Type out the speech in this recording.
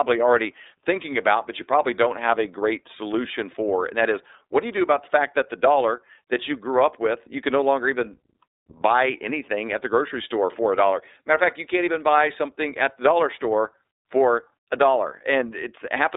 probably already thinking about, but you probably don't have a great solution for. And that is what do you do about the fact that the dollar that you grew up with, you can no longer even buy anything at the grocery store for a dollar? Matter of fact, you can't even buy something at the dollar store for a dollar and it's happening